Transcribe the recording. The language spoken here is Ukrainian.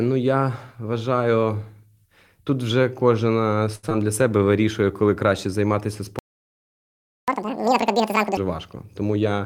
ну, я вважаю, тут вже кожен е, сам для себе вирішує, коли краще займатися спортом. Да? Мені, наприклад, бігати зранку дуже важко. Тому я